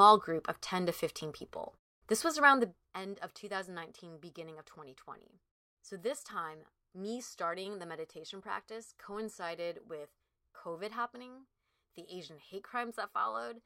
group of 10 to 15 people. This was around the end of 2019, beginning of 2020. So this time, me starting the meditation practice coincided with COVID happening, the Asian hate crimes that followed,